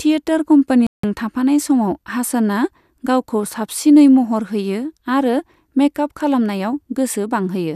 Theatre कम्पनिजों थाफानाय समाव हासनआ गावखौ साबसिनै महर होयो आरो मेकअप खालामनायाव गोसो बांहोयो।